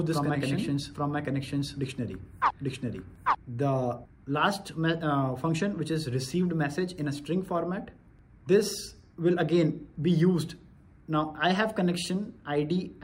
this connection from my connections dictionary. The last uh, function, which is received message in a string format, this will again be used now I have connection ID